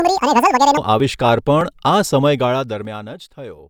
અને ગઝલ વગેરેનો આવિષ્કાર પણ આ સમયગાળા દરમિયાન જ થયો.